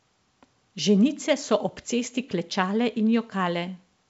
Ženice so ob cesti klečale in jokale.